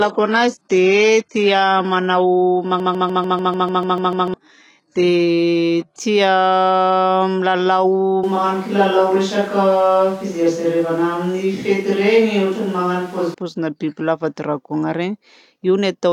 anazy dia tia magnao magnano dia tia milalao magnano kilalao resaka fijerijerevana amin'ny fety reny ohatran'ny magnano pôzipôzina bibilava dragon reny io ny